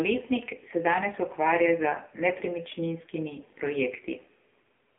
Koletnik se danes ukvarja z nepremičninskimi projekti.